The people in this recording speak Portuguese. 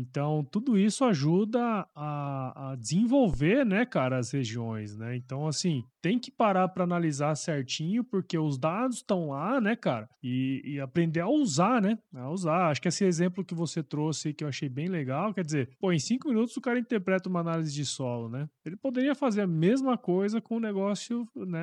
Então, tudo isso ajuda a, a desenvolver, né, cara, as regiões né? Então, assim, tem que parar para analisar certinho, porque os dados estão lá, né, cara? E, e, aprender a usar, né? A usar. Acho que esse exemplo que você trouxe que eu achei bem legal, quer dizer, pô, em cinco minutos o cara interpreta uma análise de solo, né? Ele poderia fazer a mesma coisa com o negócio, né?